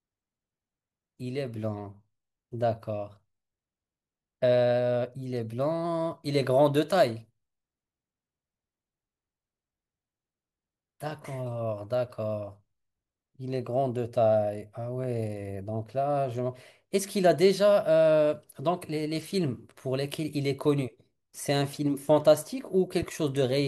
Il est blanc. D'accord. Euh, il est blanc. Il est grand de taille. D'accord, d'accord. Il est grand de taille. Ah ouais, donc là, je... m'en- Est-ce qu'il a déjà... euh, Donc, les, les films pour lesquels il est connu, c'est un film fantastique ou quelque chose de